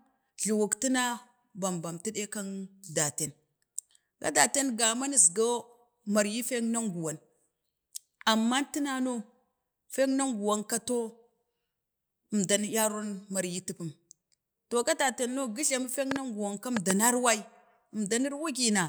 jluwatuna bambantu ɗe kak detan ga daten gaman əagou mariyu fek nanguwan amman tunano fek nanguwan kato, əmdan yar mariyatupum, to ga daten no guglamu fek nanguwanki əmdan ngwai, əmdan nurwugina